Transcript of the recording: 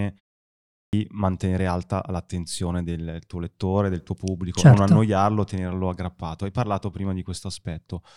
devi mantenere alta l'attenzione del tuo lettore, del tuo pubblico, certo. non annoiarlo, tenerlo aggrappato. Hai parlato prima di questo aspetto.